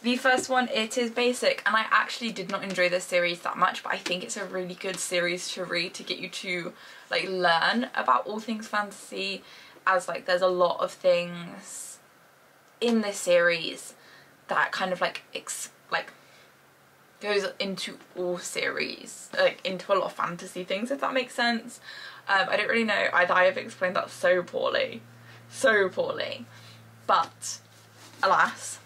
the first one, It Is Basic, and I actually did not enjoy this series that much, but I think it's a really good series to read to get you to like learn about all things fantasy as like there's a lot of things in this series that kind of like ex like goes into all series, like into a lot of fantasy things if that makes sense. Um, I don't really know, I, I have explained that so poorly, so poorly, but alas